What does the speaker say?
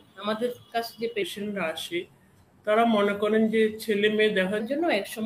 আমাদের কাছে যে পেশেন্টরা আসে তারা মনে করেন যে ছেলে মেয়ে দেখার জন্য এক